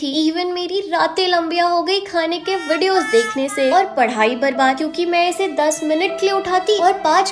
थी इवन मेरी रातें लंबिया हो गई खाने के वीडियोस देखने से और पढ़ाई बर्बाद क्योंकि मैं इसे 10 मिनट के लिए उठाती और पाँच